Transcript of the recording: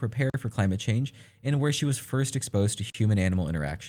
prepare for climate change and where she was first exposed to human animal interactions.